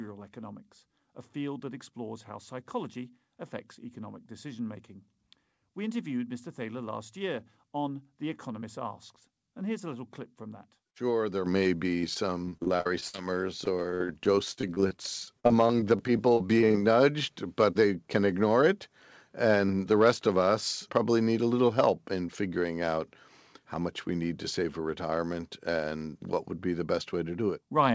economics, a field that explores how psychology affects economic decision making. We interviewed Mr. Thaler last year on The Economist asks, and here's a little clip from that. Sure, there may be some Larry Summers or Joe Stiglitz among the people being nudged, but they can ignore it. And the rest of us probably need a little help in figuring out how much we need to save for retirement and what would be the best way to do it. Ryan